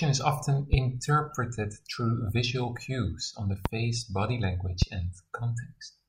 is often interpreted through visual cues on the face, body language and context.